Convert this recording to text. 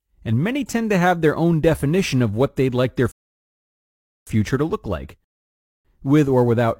and many tend to have their own definition of what they'd like their future to look like, with or without